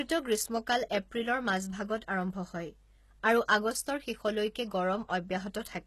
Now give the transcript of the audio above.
গ্ৰীষ্মকাল এপ্ৰিলৰ মাজভাগত আৰম্ভ হয় আৰু আগষ্টৰ শেষলৈকে গৰম অব্যাহত